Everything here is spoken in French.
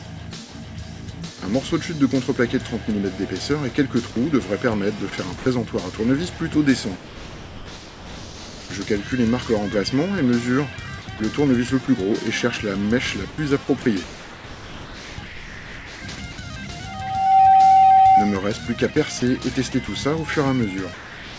morceau de chute de contreplaqué de 30 mm d'épaisseur et quelques trous devraient permettre de faire un présentoir à tournevis plutôt décent. Je calcule et marque leur emplacement et mesure le tournevis le plus gros et cherche la mèche la plus appropriée. Ne me reste plus qu'à percer et tester tout ça au fur et à mesure.